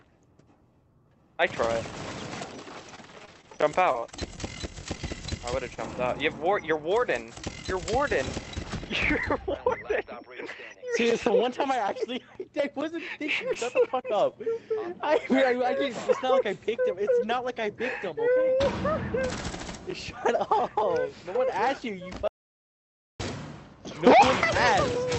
I try. Jump out. I would have jumped out. You have war. You're warden. You're warden. You're warden. See, it's the one time I actually I wasn't thinking. Shut the fuck up. I, I, I didn't, it's not like I picked him. It's not like I picked him. Okay. Shut up. No one asked you. You fucking No one asked.